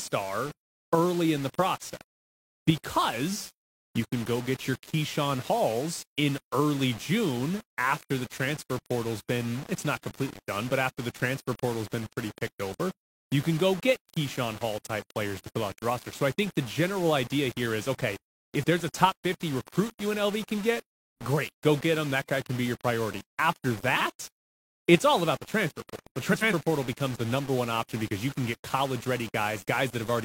three-star early in the process because you can go get your Keyshawn Halls in early June after the transfer portal's been, it's not completely done, but after the transfer portal's been pretty picked over, you can go get Keyshawn Hall type players to fill out your roster. So I think the general idea here is okay, if there's a top 50 recruit UNLV can get, great, go get him. That guy can be your priority. After that, it's all about the transfer portal. The transfer portal becomes the number one option because you can get college ready guys, guys that have already